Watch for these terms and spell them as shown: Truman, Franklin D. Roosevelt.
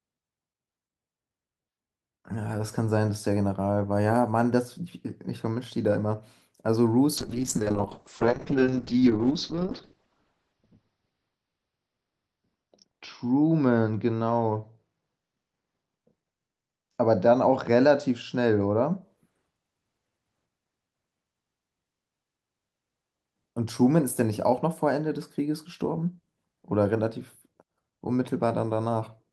ja, das kann sein, dass der General war. Ja, Mann, das, ich, ich vermische die da immer. Also Roosevelt, wie hieß denn der noch? Franklin D. Roosevelt? Truman, genau. Aber dann auch relativ schnell, oder? Und Truman ist denn nicht auch noch vor Ende des Krieges gestorben? Oder relativ unmittelbar dann danach?